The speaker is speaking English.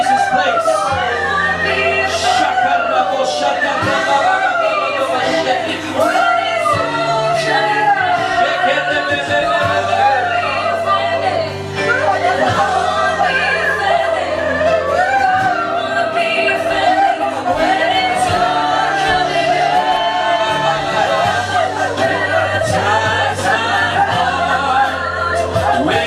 this place.